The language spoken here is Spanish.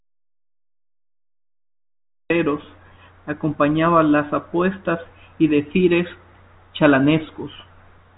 cencerros acompañaba las apuestas y decires chalanescos